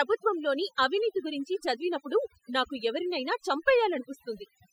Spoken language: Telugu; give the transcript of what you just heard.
ప్రభుత్వంలోని అవినీతి గురించి చదివినప్పుడు నాకు ఎవరినైనా చంపెయ్యాలనిపిస్తుంది.